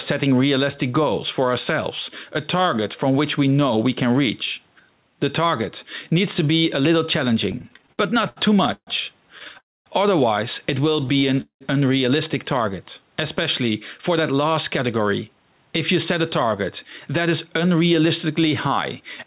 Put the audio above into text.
setting realistic goals for ourselves, a target from which we know we can reach. The target needs to be a little challenging, but not too much, Otherwise, it will be an unrealistic target, especially for that last category. If you set a target that is unrealistically high